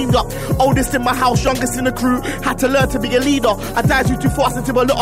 up. Oldest in my house, youngest in the crew. Had to learn to be a leader. I died you too fast into a lot